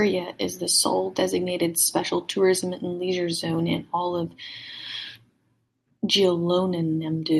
Gurye is the sole designated special tourism and leisure zone in all of Jeollanam-do.